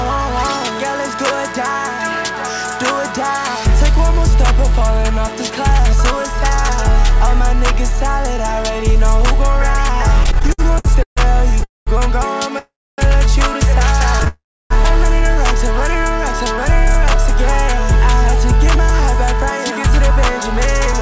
on.